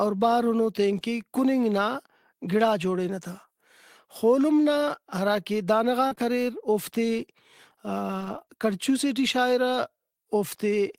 اور بارُنو تینکہ کُننگ نا گڑا جوڑینہ تا۔ خولم نا ہراکہ دانہ غاک اریر اوفتے کڑچو سے ٹی شاغرہ اوفتے